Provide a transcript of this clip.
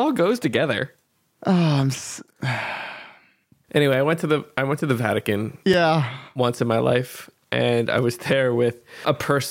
all goes together. Oh, I'm. S- anyway, I went to the I went to the Vatican. Yeah, once in my life, and I was there with a person